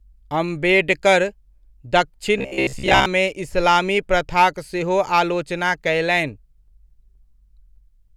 अम्बेडकर दक्षिण एशियामे इस्लामी प्रथाक सेहो आलोचना कयलनि।